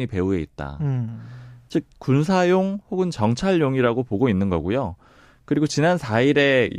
배후에 있다. 음. 즉 군사용 혹은 정찰용이라고 보고 있는 거고요. 그리고 지난 4일에